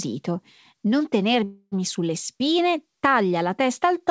Non tenermi sulle spine, taglia la testa al